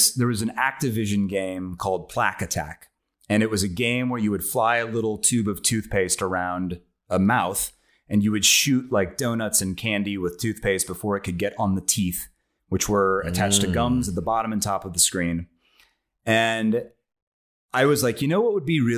there was an Activision game called Plaque Attack, and it was a game where you would fly a little tube of toothpaste around a mouth, and you would shoot like donuts and candy with toothpaste before it could get on the teeth, which were attached mm. to gums at the bottom and top of the screen. And I was like, you know what would be really